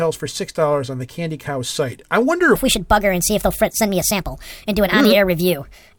for six dollars on the Candy Cow site. I wonder if we should bug her and see if they'll fr- send me a sample and do an mm. Mm-hmm. on the air review.